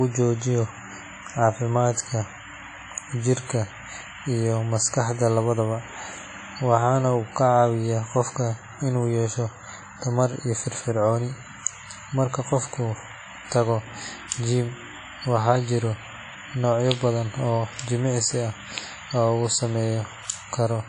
xoojiyo caafimaadka jirka iyo maskaxda labadaba, waxaana uu ka caawiyaa qofka inuu yeesho tamar iyo firfircooni. Marka qofku tago gym, waxaa jira noocyo badan oo jimicsi ah oo uu sameyn karo